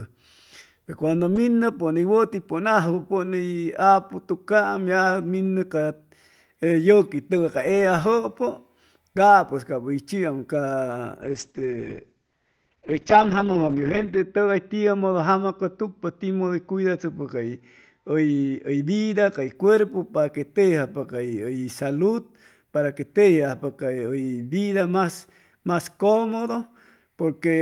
cuando minʉ pʉn wʉti pʉn ajwʉ ni aputucaam ya minʉ ca yʉqitʉgay ca ellajʉpʉ capʉs cap hʉy chiwam ca este hʉy chamjayam ye gente tʉgay tiʉ modo jama cʉtucpa timodo hʉy cuidachʉcpa cay hʉy hʉy vida cay cuerpu para que tejiajpa cay hʉy salud para que teji ajpa cay vida mas comodo